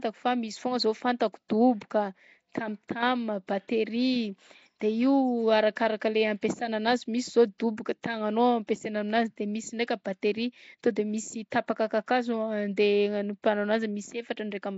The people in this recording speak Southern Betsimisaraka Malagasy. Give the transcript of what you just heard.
fa misy foagna zao fantako: doboka, tam-tam, batery. De io arakaraka le ampiasana anazy, misy zao doboka tagnanao ampiasaina aminazy de misy ndraika batery to de misy tapaka kakazo andeha agnanipohanao azy, misy efatra ndraika